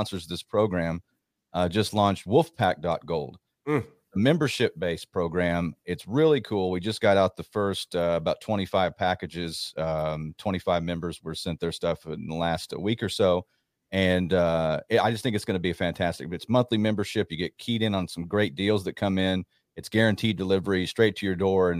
this program uh, just launched wolfpack.gold mm. a membership based program it's really cool we just got out the first uh, about 25 packages um, 25 members were sent their stuff in the last week or so and uh, it, I just think it's going to be fantastic. it's monthly membership. You get keyed in on some great deals that come in. It's guaranteed delivery straight to your door. And